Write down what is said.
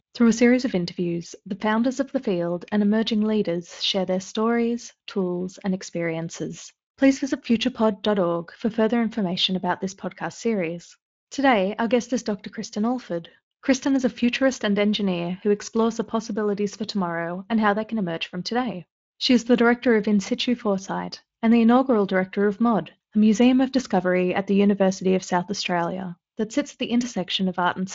Through a series of interviews, the founders of the field and emerging leaders share their stories, tools, and experiences. Please visit futurepod.org for further information about this podcast series. Today, our guest is Dr. Kristin Alford. Kristin is a futurist and engineer who explores the possibilities for tomorrow and how they can emerge from today. She is the director of In Situ Foresight and the inaugural director of MOD, a museum of discovery at the University of South Australia that sits at the intersection of art and